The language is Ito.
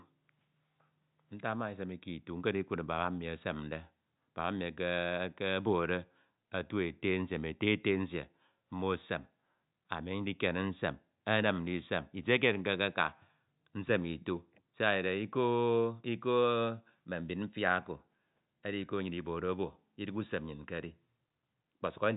ntak mmade ndisem iko itie, nkedikud baba mmi esemde. Baba mmi ekebode otu ete nsie, mme ete eto nsie, mmo esem, ami ndikiene nsem, enem ndisem. Itie kied eke nkaka nsem itu siak edide iko o, iko mme mbin mtia oko edi iko nnyin ibodebo idihe usem nnyin ke edi, ọkpọsuk edi